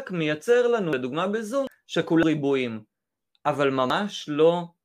מייצר לנו, לדוגמה בזום, שכולנו ריבועים. אבל ממש לא